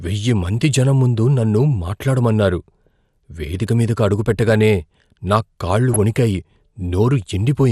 వెయ్యి మంది జనం ముందు నన్ను మాట్లాడమన్నారు. వేదిక మీదకు అడుగుపెట్టగానే నా కాళ్లు వణికాయి, నోరు ఎండిపోయింది.